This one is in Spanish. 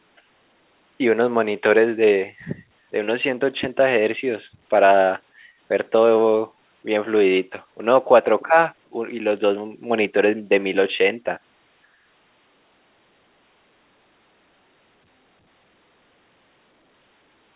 Y unos monitores de, de unos 180 hercios para ver todo bien fluidito. Uno 4K u- y los dos monitores de 1080.